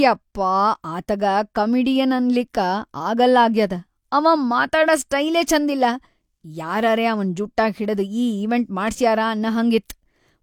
ಯಪ್ಪಾ ಆತಗ ಕಾಮಿಡಿಯನ್‌ ಅನ್ಲಿಕ್ಕ ಆಗಲ್ಲಾಗ್ಯಾದ ಅವಾ ಮಾತಾಡ ಸ್ಟೈಲೇ ಛಂದಿಲ್ಲಾ, ಯಾರರೇ ಅವನ್ ಜುಟ್ಟಾ ಹಿಡದ್‌ ಈ ಇವೆಂಟ್‌ ಮಾಡ್ಸ್ಯಾರ ಅನ್ನಹಂಗ್ ಇತ್.‌